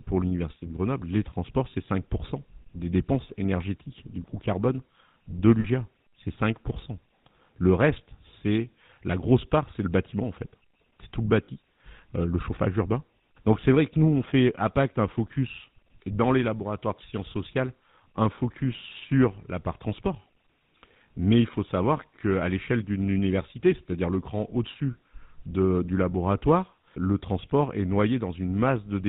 pour l'Université de Grenoble, les transports, c'est 5% des dépenses énergétiques du coût carbone de l'UGA. C'est 5%. Le reste, c'est la grosse part, c'est le bâtiment en fait. C'est tout le bâti, euh, le chauffage urbain. Donc c'est vrai que nous, on fait à Pacte un focus, et dans les laboratoires de sciences sociales, un focus sur la part transport, mais il faut savoir qu'à l'échelle d'une université, c'est-à-dire le cran au-dessus du laboratoire, le transport est noyé dans une masse de